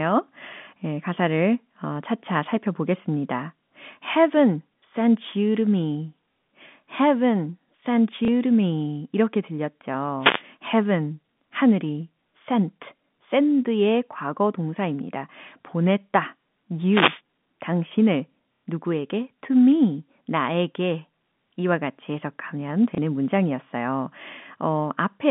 예, 가사를 어, 차차 살펴보겠습니다. Heaven sent you to me. Heaven sent you to me. 이렇게 들렸죠. Heaven, 하늘이, sent, send의 과거 동사입니다. 보냈다, you, 당신을, 누구에게, to me, 나에게 이와 같이 해석하면 되는 문장이었어요. 어, 앞에